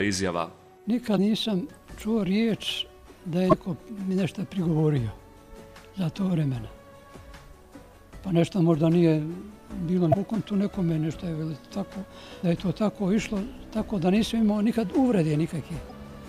izjava. Nikad nisam čuo riječ da je neko mi nešto prigovorio za to vremena. Pa nešto možda nije bilo ni pokon tu je nešto je veliko tako, da je to tako išlo, tako da nisam imao nikad uvrede nikakve.